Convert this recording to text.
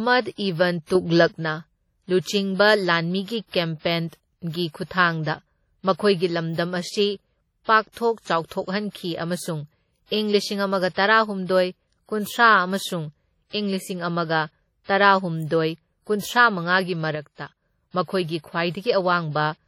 ꯏꯕꯟ ꯇꯨꯘꯂꯨꯛꯅ ꯂꯨꯆꯤꯡꯕ ꯂꯥꯟꯃꯤꯒꯤ ꯀꯦꯝꯄꯦꯟꯒꯤ ꯈꯨꯠꯊꯥꯡꯗ ꯃꯈꯣꯏꯒꯤ ꯂꯝꯗꯝ ꯑꯁꯤ ꯄꯥꯛꯊꯣꯛ ꯆꯥꯎꯊꯣꯛꯍꯟꯈꯤ, ꯑꯃꯁꯨꯡ ꯢꯪ ꯂꯤꯁꯤꯡ ꯑꯃꯒ ꯇꯔꯥꯍꯨꯝꯗꯣꯢ ꯀꯨꯟꯊ꯭ꯔꯥ ꯑꯃꯁꯨꯡ ꯢꯪ ꯂꯤꯁꯤꯡ ꯑꯃꯒ ꯇꯔꯥꯍꯨꯝꯗꯣꯢ ꯀꯨꯟꯊ꯭ꯔꯥꯃꯉꯥꯒꯤ ꯃꯔꯛꯇ ꯃꯈꯣꯏꯒꯤ ꯈ꯭ꯋꯥꯏꯗꯒꯤ ꯑꯋꯥꯡꯕ